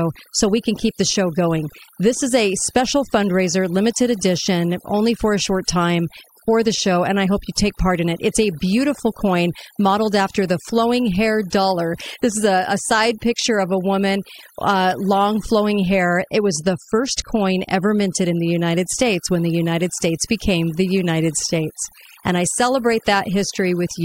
so we can keep the show going. This is a special fundraiser, limited edition, only for a short time for the show, and I hope you take part in it. It's a beautiful coin modeled after the flowing hair dollar. This is a, a side picture of a woman, uh, long flowing hair. It was the first coin ever minted in the United States when the United States became the United States. And I celebrate that history with